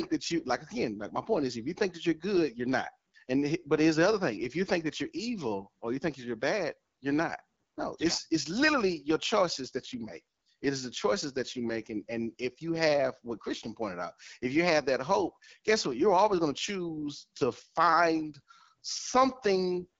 that you like again, like my point is, if you think that you're good, you're not. And but here's the other thing: if you think that you're evil or you think that you're bad, you're not. No, yeah. it's it's literally your choices that you make. It is the choices that you make, and, and if you have what Christian pointed out, if you have that hope, guess what? You're always going to choose to find something